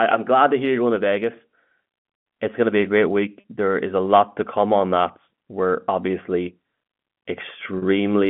I'm glad to hear you're going to Vegas. It's going to be a great week. There is a lot to come on that. We're obviously extremely